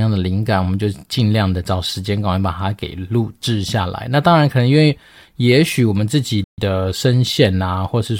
样的灵感，我们就尽量的找时间赶快把它给录制下来。那当然可能因为也许我们自己的声线啊，或是